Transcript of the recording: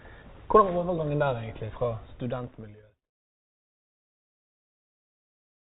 Hvordan var overgangen der egentlig, fra studentmiljø til Eh, et arbeidsmiljø, altså der